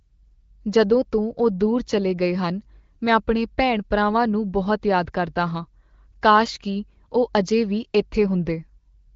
ਜਦੋਂ ਤੋਂ ਉਹ ਦੂਰ ਚੱਲੇ ਗਏ ਹਨ, ਮੈਂ ਆਪਣੇ ਭੈਣ ਭਰਾਵਾਂ ਨੂੰ ਬਹੁਤ ਯਾਦ ਕਰਦਾ ਹਾਂ ਕਾਸ਼ ਕੀ ਉਹ ਅਜੇ ਵੀ ਇੱਥੇ ਹੁੰਦੇ